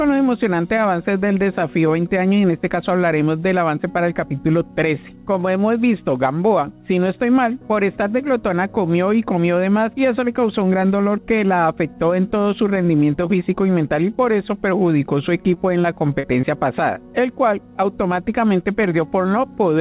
con los emocionantes avances del desafío 20 años y en este caso hablaremos del avance para el capítulo 13. Como hemos visto, Gamboa, si no estoy mal, por estar de glotona comió y comió de más y eso le causó un gran dolor que la afectó en todo su rendimiento físico y mental y por eso perjudicó su equipo en la competencia pasada, el cual automáticamente perdió por no poder